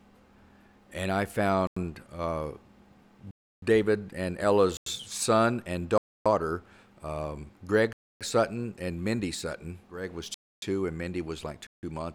and I found uh, David and Ella's son and daughter, um, Greg Sutton and Mindy Sutton. Greg was two, and Mindy was like two months